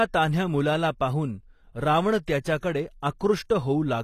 तान्ह्या मुलाला पाहून रावण त्याच्याकडे आकृष्ट होऊ